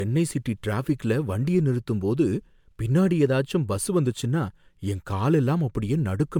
சென்னை சிட்டிட்ராபிக்ல வண்டிய நிறுத்தும்போது, பின்னாடி ஏதாச்சும் பஸ் வந்துச்சுன்னா என் காலெல்லாம் அப்படியே நடுக்கம்